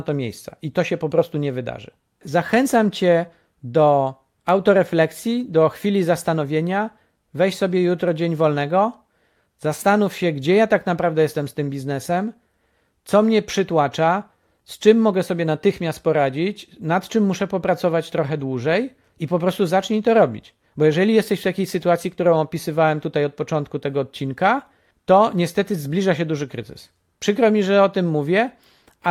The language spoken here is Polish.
to miejsca i to się po prostu nie wydarzy. Zachęcam Cię do autorefleksji, do chwili zastanowienia. Weź sobie jutro dzień wolnego, zastanów się, gdzie ja tak naprawdę jestem z tym biznesem, co mnie przytłacza, z czym mogę sobie natychmiast poradzić, nad czym muszę popracować trochę dłużej i po prostu zacznij to robić. Bo jeżeli jesteś w takiej sytuacji, którą opisywałem tutaj od początku tego odcinka, to niestety zbliża się duży kryzys. Przykro mi, że o tym mówię,